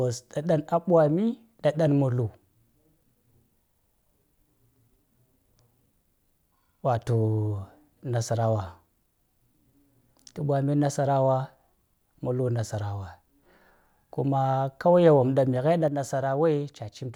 da dan, a ɓwami̱, ɗa ɗan malu; wato Nasarawa. Ta ɓwami Nasarawa; maLu Nasarawa. Kuma kauye wom ɗaŋ miyi ghai ɗa Nasarawai cacim